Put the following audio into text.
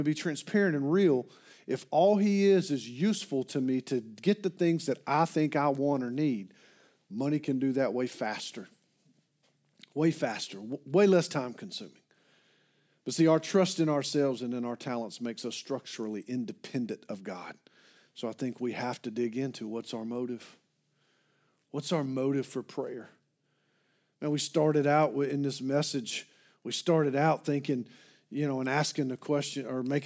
and be transparent and real, if all He is is useful to me to get the things that I think I want or need, money can do that way faster way faster, way less time consuming. But see, our trust in ourselves and in our talents makes us structurally independent of God. So I think we have to dig into what's our motive? What's our motive for prayer? Now, we started out in this message, we started out thinking, you know, and asking the question or making